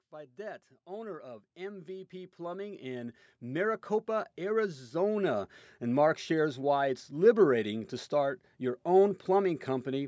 Vidette, owner of MVP Plumbing in Maricopa, Arizona. And Mark shares why it's liberating to start your own plumbing company